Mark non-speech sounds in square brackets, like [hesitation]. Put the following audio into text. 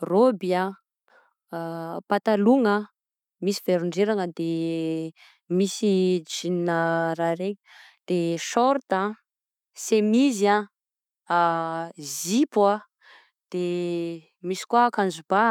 rôby an, [hesitation] patalogna misy velondrirana, de misy jean raha reny de sôrta, semizy a, [hesitation] zipo, de [hesitation] misy koa akanjo bà,